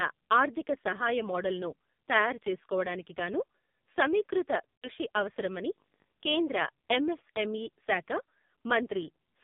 ఆర్ధిక సహాయ మోడల్ను తయారు చేసుకోవడానికిగాను సమీకృత కృషి అవసరమని కేంద్ర ఎంఎస్ఎంఇ శాఖ మంత్రి